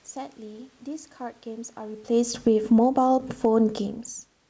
sadly these card games are replaced with mobile phone games